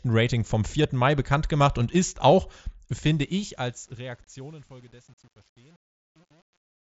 Rating vom 4. Mai bekannt gemacht und ist auch, finde ich, als Reaktion infolgedessen zu verstehen. Insofern